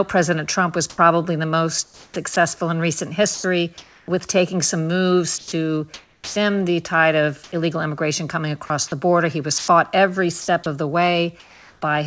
President Trump was probably the most successful in recent history with taking some moves to stem the tide of illegal immigration coming across the border. He was fought every step of the way by